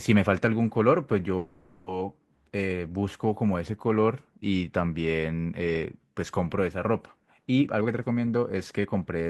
si me falta algún color, pues yo eh, busco como ese color y también eh, pues compro esa ropa. Y algo que te recomiendo es que compres